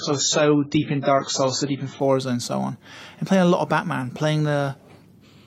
because I was so deep in Dark Souls, so deep in Forza, and so on. And playing a lot of Batman, playing the